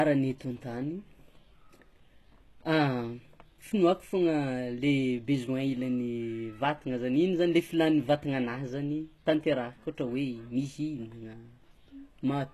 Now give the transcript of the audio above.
farany eto antany, ha finoako fogna le besoin ilain'ny vatana igny zany le filan'ny vatananah zany tanterahako ohatra hoe mihinana, ma-